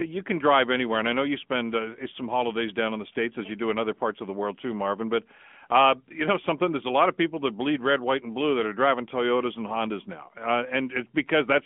you can drive anywhere. And I know you spend uh, some holidays down in the states as you do in other parts of the world too, Marvin. But uh, you know something? There's a lot of people that bleed red, white, and blue that are driving Toyotas and Hondas now, uh, and it's because that's